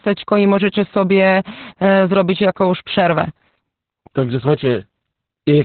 miasteczko i możecie sobie e, zrobić jakąś przerwę. Także słuchajcie, jak